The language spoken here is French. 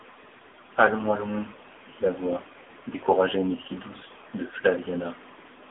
«Allons … allons …» dit la voix, découragée mais si douce, de Flaviana.